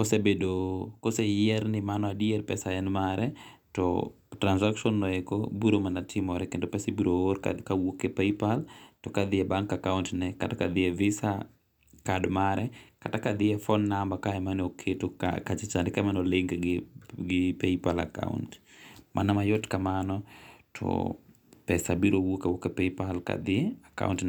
kose yiene ni pesa en mare to transaction no eko biro manatimore kendo pesa ibiro or ka owuok e paypal to ka dhi e bank account ne kata ka dhi e visa card mare to kata ka dhi e phone number ka ema no keto kachacha ka emano ndik gi paypal account mana ma yot ka mano to pesa biro wuok a wuoka e paypal ka dhi e